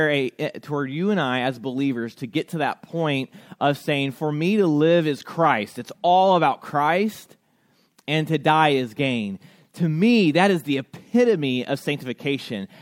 a, to where you and I, as believers, to get to that point of saying, For me to live is Christ. It's all about Christ, and to die is gain. To me, that is the epitome of sanctification.